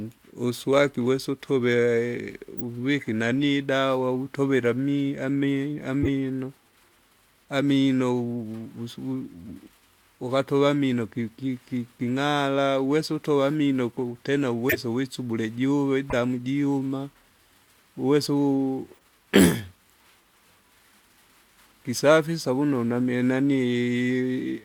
uswaki wesa utove, uvike inani idawa utovela ami- ami- amino, amino wu- wusu- wu, ukasova amino ki- ki- ki- king'ala uwesa uwesa utova amaino ku tena uwesa wisugule juwe damu jiuma, uwesa u-, kisafisa vononu amie inanii-